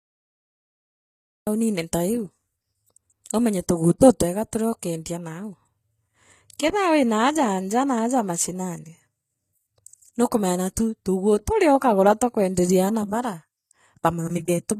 taurine ta iu. umenye tuguu tutwega turia ukeendia nau keethia winaja njaa naaja machirani, nuukumenya naku tuguu turiaukagura twa kwenderia aana baaria baamami beetu